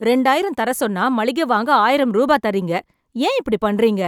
இரண்டாயிரம் தர சொன்னா, மளிகை வாங்க ஆயிரம் ரூபாய் தரீங்க. ஏன் இப்படி பண்றீங்க?